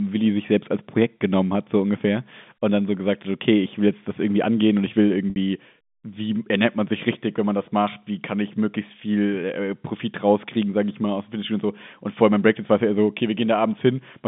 Willi sich selbst als Projekt genommen hat, so ungefähr. Und dann so gesagt hat, okay, ich will jetzt das irgendwie angehen und ich will irgendwie, wie ernährt man sich richtig, wenn man das macht? Wie kann ich möglichst viel äh, Profit rauskriegen, sage ich mal, aus dem Fitnessstudio und so. Und vorher beim Breakdance war es ja so, okay, wir gehen da abends hin, mal